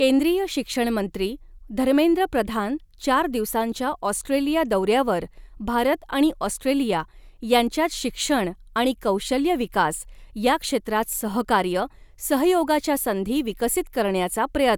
केंद्रीय शिक्षणमंत्री धर्मेंद्र प्रधान चार दिवसांच्या ॲास्ट्रेलिया दोऱ्यावर भारत आणि ॲास्ट्रेलिया यांच्यात शिक्षण आणि कौशल्य विकास या क्षेत्रात सहकार्य, सहयोगाच्या संधी विकसित करण्याचा